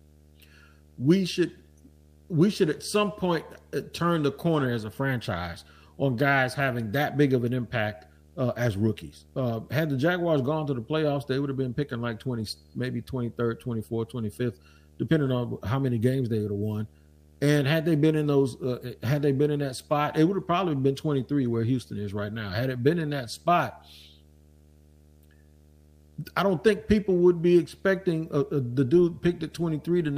We should we should at some point uh, turn the corner as a franchise on guys having that big of an impact uh, as rookies. Uh, had the Jaguars gone to the playoffs, they would have been picking like 20, maybe 23rd, 24th, 25th, depending on how many games they would have won. And had they been in those, uh, uh, had they been in that spot, it would have probably been 23 where Houston is right now. Had it been in that spot, I don't think people would be expecting uh, uh, the dude picked at 23 to